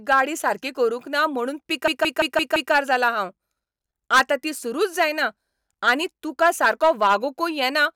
गाडी सारकी करूंक ना म्हुणून पिकार जालां हांव. आतां ती सुरूच जायना आनी तुका सारको वागूंकुय येना